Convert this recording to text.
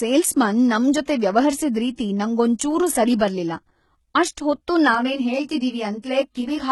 Salesman ನಮ್ ಜೊತೆ ವ್ಯವಹರ್ಸಿದ್ ರೀತಿ ನಂಗೊಂಚೂರೂ ಸರಿಬರ್ಲಿಲ್ಲ. ಅಷ್ಟ್‌ ಹೊತ್ತೂ ನಾವೇನ್‌ ಹೇಳ್ತಿದೀವಿ ಅಂತ್ಲೇ ಕಿವಿಗ್‌